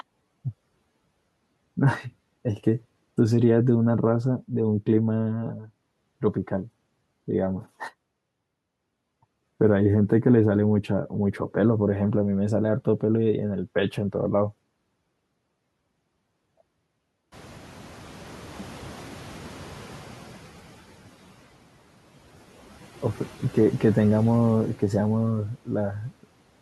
Es que tú serías de una raza, de un clima tropical, digamos. Pero hay gente que le sale mucha, mucho pelo, por ejemplo, a mí me sale harto pelo y- en el pecho, en todos lados. O que, que tengamos, que seamos la...